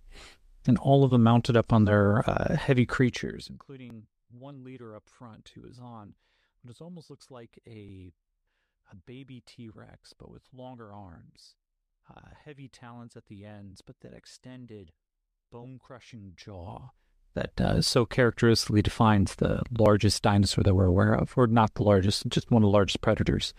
and all of them mounted up on their uh, heavy creatures, including one leader up front who is on but it almost looks like a a baby T-Rex, but with longer arms, uh, heavy talons at the ends, but that extended, bone-crushing jaw that uh, so characteristically defines the largest dinosaur that we're aware of, or not the largest, just one of the largest predators.